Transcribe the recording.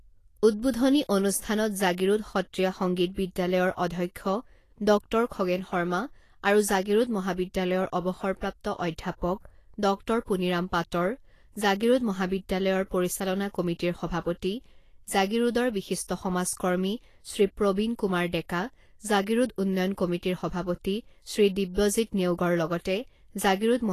উদ্বোধনী অনুষ্ঠানত জাগীৰোড সত্ৰীয়া সংগীত বিদ্যালয়ৰ অধ্যক্ষ ডক্টৰ খগেন শৰ্মা আৰু জাগীৰোড মহাবিদ্যালয়ৰ অৱসৰপ্ৰাপ্ত অধ্যাপক ডক্টৰ পুনিৰাম পাটৰ, জাগীৰোড মহাবিদ্যালয়ৰ পৰিচালনা কমিটিৰ সভাপতি, জাগীৰোডৰ বিশিষ্ট সমাজকৰ্মী শ্ৰী প্ৰবীণ কুমাৰ ডেকা, জাগীৰোড উন্নয়ন কমিটিৰ সভাপতি শ্ৰী দিব্যজিত নেওগৰ লগতে জাগীৰোড